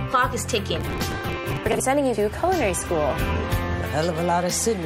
Clock is ticking. We're gonna be sending you to culinary school. Hell of a lot of siblings